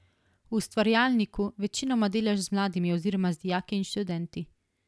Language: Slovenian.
V Ustvarjalniku večinoma delaš z mladimi oziroma z dijaki in študenti.